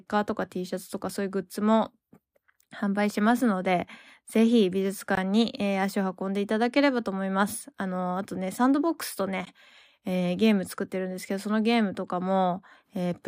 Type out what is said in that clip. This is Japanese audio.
ッカーとか T シャツとかそういうグッズも販売しますので、ぜひ美術館に、えー、足を運んでいただければと思います。あのあとね、サンドボックスとね、えー、ゲーム作ってるんですけど、そのゲームとかも、えー、プ